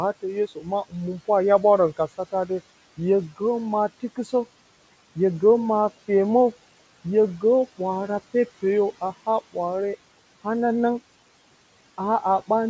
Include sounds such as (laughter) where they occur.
baatǝ yesu ma hǝmɨnpwa a yaɓwarǝn ka satǝ atɨ, hye gǝǝ ma tikɨsǝ, hye gǝǝ ma femǝ, hye gǝǝ ɓwaara pepeyo a a ɓwaare ananang (hesitation) haa ɓa